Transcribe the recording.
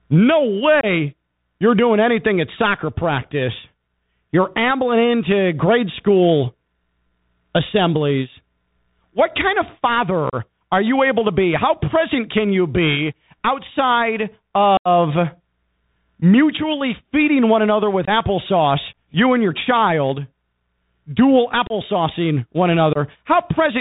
No way you're doing anything at soccer practice. You're ambling into grade school assemblies. What kind of father are you able to be? How present can you be outside of mutually feeding one another with applesauce, you and your child, dual applesaucing one another? How present